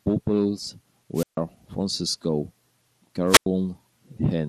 pupils were Francesco Carbone and